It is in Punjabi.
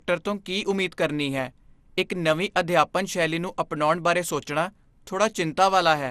ਤੋਂ ਕੀ ਉਮੀਦ ਕਰਨੀ ਹੈ। ਇੱਕ ਨਵੀਂ ਅਧਿਆਪਨ ਸ਼ੈਲੀ ਨੂੰ ਅਪਣਾਉਣ ਬਾਰੇ ਸੋਚਣਾ ਥੋੜਾ ਚਿੰਤਾ ਵਾਲਾ ਹੈ।